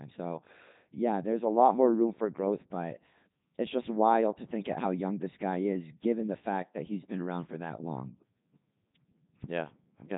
So, yeah, there's a lot more room for growth, but it's just wild to think at how young this guy is, given the fact that he's been around for that long. Yeah, I've got